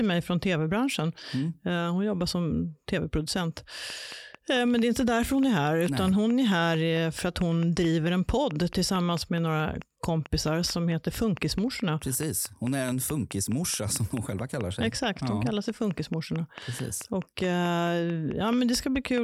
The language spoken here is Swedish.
mig från tv-branschen. Mm. Eh, hon jobbar som tv-producent. Eh, men det är inte därför hon är här, utan Nej. hon är här eh, för att hon driver en podd tillsammans med några kompisar som heter Funkismorsorna. Precis, hon är en funkismorsa som hon själva kallar sig. Exakt, hon ja. kallar sig Funkismorsorna. Precis. Och, eh, ja, men det ska bli kul